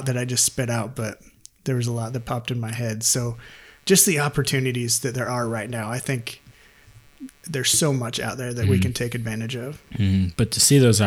that I just spit out, but there was a lot that popped in my head. So just the opportunities that there are right now, I think there's so much out there that mm we mm-hmm. can take advantage of. mm But to see those